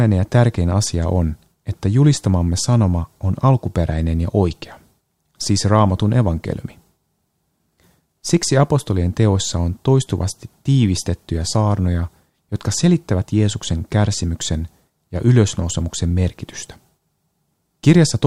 ja tärkein asia on, että julistamamme sanoma on alkuperäinen ja oikea, siis raamatun evankeliumi. Siksi apostolien teoissa on toistuvasti tiivistettyjä saarnoja, jotka selittävät Jeesuksen kärsimyksen ja ylösnousemuksen merkitystä. Kirjassa